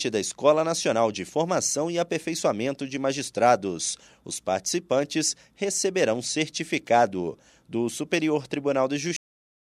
da Escola Nacional de Formação e Aperfeiçoamento de Magistrados. Os participantes receberão certificado. Do Superior Tribunal de Justiça,